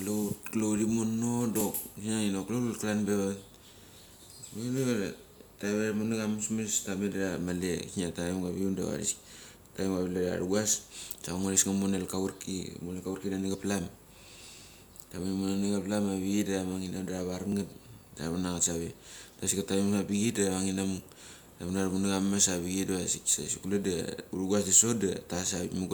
kule kut kule imono dok ia inok gule hut kalan pe va vet unmeret Tave ta ruma nachama mesmes, ta met da mali, kisnia, taimgapik, da kule ta rugas. Anggures ta monel ka aurki nani cha plam, ta metimono nani plam avichei da ta met ta da tavar nget da ta rumu na nget save da sik ka taim ka pik da ranangbinem. Ta rum u nacha amesmes sa avichei diva sik che urugas da sot da tas avik mungurup